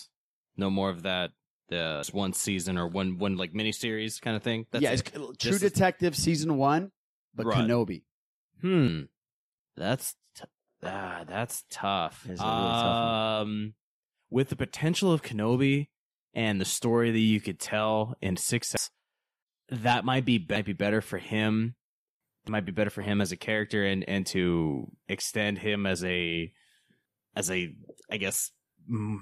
No more of that. The just one season or one one like miniseries kind of thing. That's yeah, it's it. True This is- Detective season one, but Right. Kenobi. hmm. That's Ah, that's tough. tough Um, with the potential of Kenobi and the story that you could tell in six that might be better. might be better for him. That might be better for him as a character and and to extend him as a as a I guess